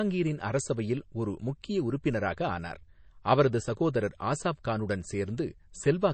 ஜஹாங்கிரின் அரசவையில் ஒரு முக்கிய உறுப்பினராக ஆனார், அவரது சகோதரர் ஆசாப் கானுடன் சேர்ந்து செல்வாக்கை